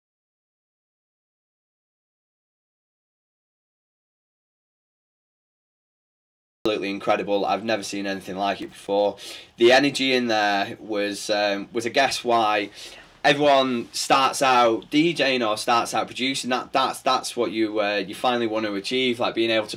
say, absolutely incredible. I've never seen anything like it before. The energy in there was um, was a guess why everyone starts out DJing or starts out producing. That that's that's what you uh, you finally want to achieve, like being able to